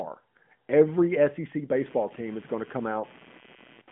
are. Every SEC baseball team is going to come out